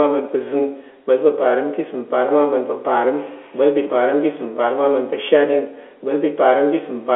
aman pa̱ zəng, igbal pa̱ parəm ka̱ ìsəm parəm aman pa̱ parəm, igbal pa̱ parəm ka̱ səm parəm aman pa̱ shatɗing, igbal pa̱ parəm ka̱ səm